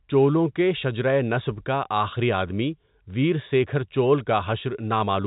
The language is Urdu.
چولوں کے شجرہٴ نسب کا آخری آدمی ویرسیکھر چول کا حشر نامعلوم